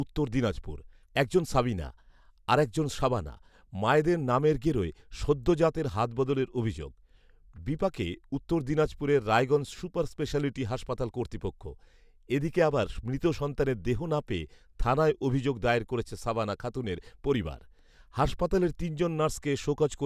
উত্তর দিনাজপুর, একজন সাবিনা৷ আর একজন শাবানা৷ মায়েদের নামের গেরোয় সদ্যোজাতের হাতবদলের অভিযোগ৷ বিপাকে উত্তর দিনাজপুরের রায়গঞ্জ সুপার স্পেশ্যালিটি হাসপাতাল কর্তৃপক্ষ৷ এদিকে আবার মৃত সন্তানের দেহ না পেয়ে থানায় অভিযোগ দায়ের করেছে সাবানা খাতুনের পরিবারে৷ হাসপাতালের তিনজন নার্সকে শোকজ